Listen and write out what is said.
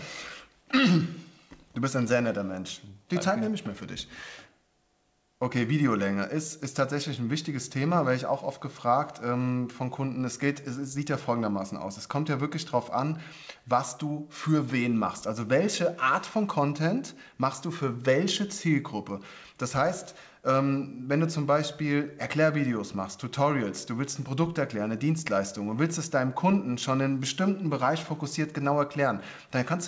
Du bist ein sehr netter Mensch. Die Danke. Zeit nehme ich mir für dich. Okay, Videolänge ist, ist tatsächlich ein wichtiges Thema, weil ich auch oft gefragt ähm, von Kunden, es geht, es, es, sieht ja folgendermaßen aus. Es kommt ja wirklich drauf an, was du für wen machst. Also welche Art von Content machst du für welche Zielgruppe. Das heißt, ähm, wenn du zum Beispiel Erklärvideos machst, Tutorials, du willst ein Produkt erklären, eine Dienstleistung und willst es deinem Kunden schon in einem bestimmten Bereich fokussiert genau erklären, dann kannst